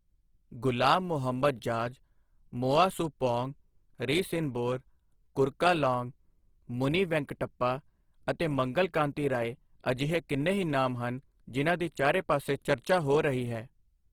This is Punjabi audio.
ਗ਼ੁਲਾਮ ਮੁਹੰਮਦ ਜਾਜ਼, ਮੋਆ ਸੁ ਪੌਂਗ, ਰੀ ਸਿੰਹਬੋਰ, ਕੁਰਕਾ ਲਾਂਗ, ਮੁਨੀ ਵੈਂਕਟੱਪਾ ਅਤੇ ਮੰਗਲ ਕਾਂਤੀ ਰਾਏ ਅਜਿਹੇ ਕਿੰਨੇ ਹੀ ਨਾਮ ਹਨ, ਜਿਨ੍ਹਾਂ ਦੀ ਚਾਰੇ ਪਾਸੇ ਚਰਚਾ ਹੋ ਰਹੀ ਹੈ।